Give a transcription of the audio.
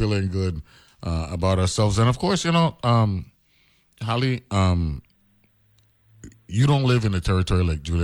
feeling good uh, about ourselves, and of course, you know, um, Holly, um, you don't live in a territory like Julius